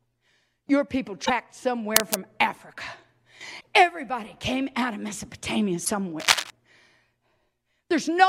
Your people tracked somewhere from Africa. Everybody came out of Mesopotamia somewhere. There's